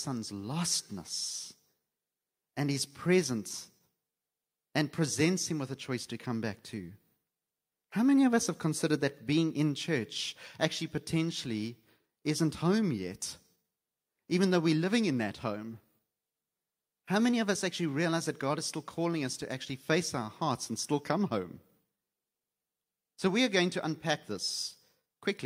son's lostness and his presence and presents him with a choice to come back to. How many of us have considered that being in church actually potentially isn't home yet, even though we're living in that home? How many of us actually realize that God is still calling us to actually face our hearts and still come home? So we are going to unpack this quickly